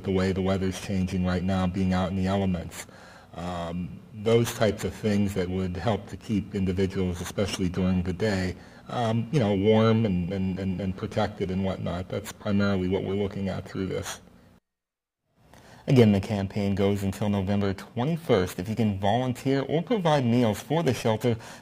the way the weather's changing right now, being out in the elements um, those types of things that would help to keep individuals, especially during the day, um, you know, warm and, and, and, and protected and whatnot. That's primarily what we're looking at through this. Again, the campaign goes until November 21st. If you can volunteer or provide meals for the shelter,